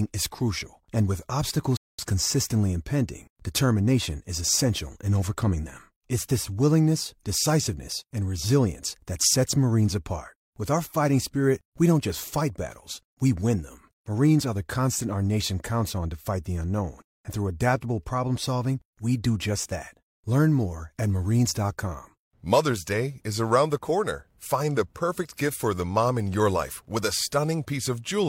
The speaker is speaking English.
is crucial. And with obstacles consistently impending, determination is essential in overcoming them. It's this willingness, decisiveness, and resilience that sets Marines apart. With our fighting spirit, we don't just fight battles, we win them. Marines are the constant our nation counts on to fight the unknown. And through adaptable problem solving, we do just that. Learn more at marines.com. Mother's Day is around the corner. Find the perfect gift for the mom in your life with a stunning piece of jewelry